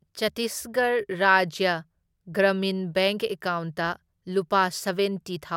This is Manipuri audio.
ꯆꯇꯤꯁꯒꯔ ꯔꯥꯖ꯭ꯌ ꯒ꯭ꯔꯃꯤꯟ ꯕꯦꯡꯛ ꯑꯦꯀꯥꯎꯟꯇ ꯂꯨꯄꯥ ꯁꯕꯦꯟꯇꯤ